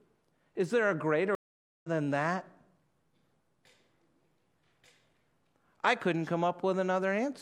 Is there a greater than that? I couldn't come up with another answer.